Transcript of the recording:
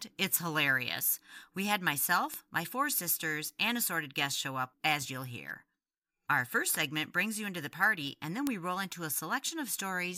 it's hilarious. We had myself, my four sisters, and assorted guests show up, as you'll hear. Our first segment brings you into the party, and then we roll into a selection of stories